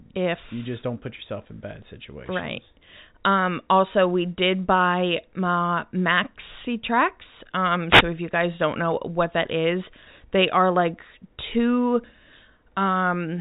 if you just don't put yourself in bad situations. Right. Um, also, we did buy my Maxi Tracks. Um, so if you guys don't know what that is, they are like two, um,